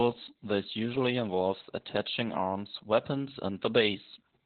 models this usually involves attaching arms, weapons and the base.